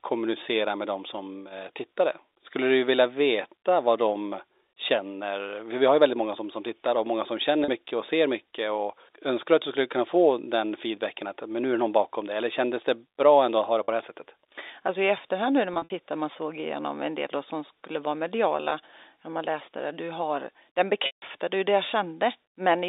kommunicera med de som eh, tittade? Skulle du vilja veta vad de känner? Vi har ju väldigt många som, som tittar och många som känner mycket och ser mycket och önskar att du skulle kunna få den feedbacken att men nu är det någon bakom det. Eller kändes det bra ändå att ha det på det här sättet? Alltså i efterhand nu när man tittar, man såg igenom en del då som skulle vara mediala när man läste det, du har, den bekräftade ju det jag kände. Men i